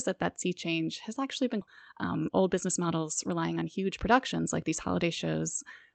that that sea change has actually been Um, old business models relying on huge productions like these holiday shows